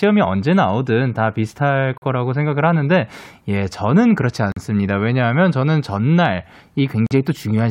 시험이 언제 나오든 다 비슷할 거라고 생각을 하는데 예, 저는 그렇지 않습니다. 왜냐하면 저는 전날 이 굉장히 또 중요한